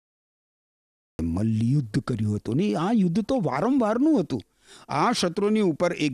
મલ્લયુદ્ધ કર્યું હતું ને આ યુદ્ધ તો વારંવારનું હતું આ શત્રુની ઉપર એ